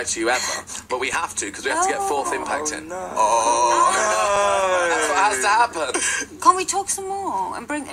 to you ever, but we have to because we have oh. to get fourth oh. impact in. Oh, no. oh. No. That's what has to happen. Can we talk some more and bring?